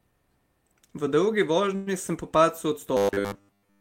V drugi vožnji sem po padcu odstopil.